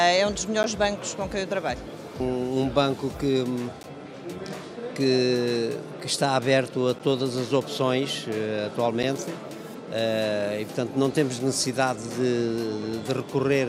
é um dos melhores bancos com quem eu trabalho. Um, um banco que, que, que, está aberto a todas as opções eh, atualmente eh, e, portanto, não temos necessidade de, de recorrer,